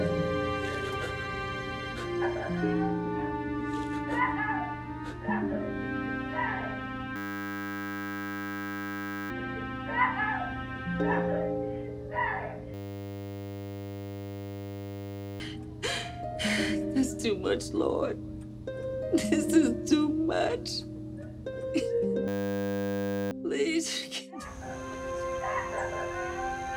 much, Lord. This is too much. Please.